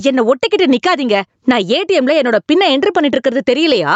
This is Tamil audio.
என்னை ஒட்டிக்கிட்டு நிக்காதீங்க! நான் ஏடிஎம்ல என்னோட பின்னை என்டர் பண்ணிட்டு இருக்கறது தெரியலையா?